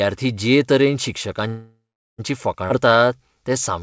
विद्यार्थी जे तरेन शिक्षकांचीं फकाणां मारतात तें